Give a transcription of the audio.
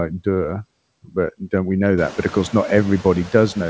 like, duh, but don't we know that? But of course, not everybody does know